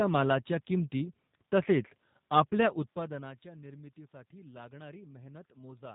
मालाच्या किंमती तसेच आपल्या उत्पादनाच्या निर्मितीसाठी लागणारी मेहनत मोजा.